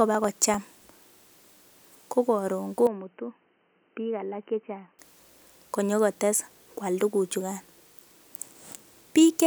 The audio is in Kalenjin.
ibakocham ko karon komutu biiik alak che chnag konyo kotes koal tuguchukan. Biik